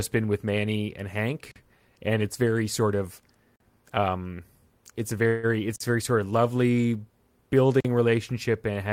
been with Manny and Hank, and it's very sort of, um, it's a very it's very sort of lovely building relationship, and it has